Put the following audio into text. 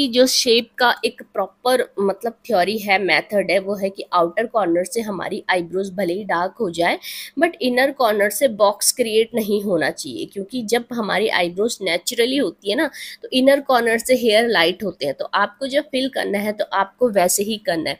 जो शेप का एक प्रॉपर मतलब थ्योरी है मेथड है वो है कि आउटर कॉर्नर से हमारी आईब्रोज भले ही डार्क हो जाए बट इनर कॉर्नर से बॉक्स क्रिएट नहीं होना चाहिए क्योंकि जब हमारी आईब्रोज नेचुरली होती है ना तो इनर कॉर्नर से हेयर लाइट होते हैं तो आपको जब फिल करना है तो आपको वैसे ही करना है